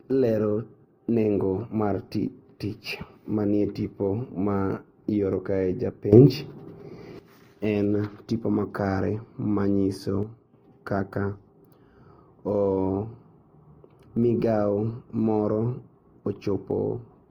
lero nengo mar tich manie tipo ma ioro kae japenj en tipo makare manyiso kaka oo migao moro ochopo